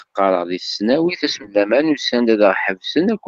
qqareɣ di tesnawit, asmi n laman usan-d ad aɣ-ḥebsen akked